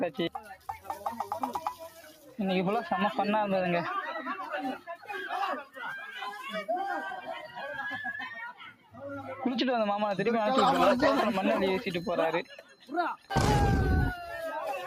எடுத்தாச்சு இன்னைக்கு ஃபுல்லாக செம்ம ஃபன்னாக இருந்ததுங்க குளிச்சுட்டு வந்த மாமா திருப்பி நினைச்சு மண்ணாடி ஏசிட்டு போறாரு